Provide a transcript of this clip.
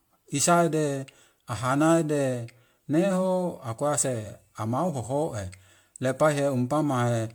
isaide ahanaide neho akuase amau ho'o he napahe umpama e